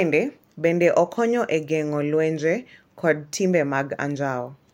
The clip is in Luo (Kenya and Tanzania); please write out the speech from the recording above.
bende, bende okonyo e geng’o lwenje kod timbe mag anjao.